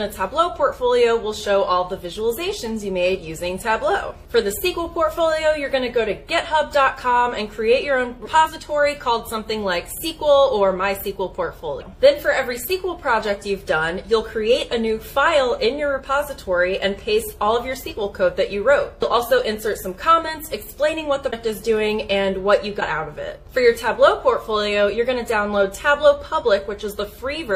the Tableau portfolio will show all the visualizations you made using Tableau. For the SQL portfolio, you're going to go to github.com and create your own repository called something like SQL or MySQL portfolio. Then for every SQL project you've done, you'll create a new file in your repository and paste all of your SQL code that you wrote. You'll also insert some comments explaining what the project is doing and what you got out of it. For your Tableau portfolio, you're going to download Tableau Public, which is the free